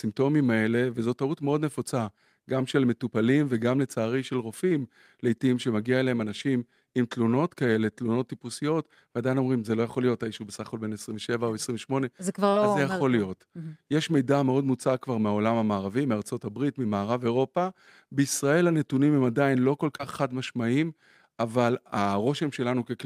הסימפטומים האלה, וזו טעות מאוד נפוצה. גם של מטופלים וגם לצערי של רופאים, לעתים שמגיע אליהם אנשים עם תלונות כאלה, תלונות טיפוסיות, ועדיין אומרים, זה לא יכול להיות, האיש הוא בסך הכל בן 27 או 28. זה כבר לא... אז זה אומר... יכול להיות. Mm-hmm. יש מידע מאוד מוצע כבר מהעולם המערבי, מארצות הברית, ממערב אירופה. בישראל הנתונים הם עדיין לא כל כך חד משמעיים, אבל הרושם שלנו